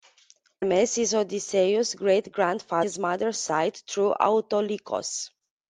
Hermes is Odysseus's great grandfather his mother's side, through Autolycos.